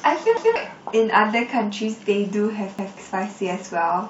I feel like in other countries they do have McSpicy as well